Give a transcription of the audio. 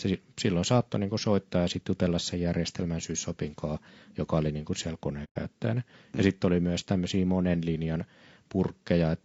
se, silloin saattoi niin kuin soittaa ja sitten jutella sen järjestelmän syysopinkaa, joka oli niin siellä koneen käyttäjänä. Ja mm. sitten oli myös tämmöisiä monen linjan purkkeja, että